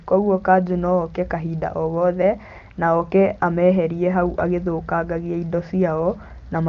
koguo kanjũ no oke kahinda o gothe na oke ameherie hau agĩthũkangagia indo ciao na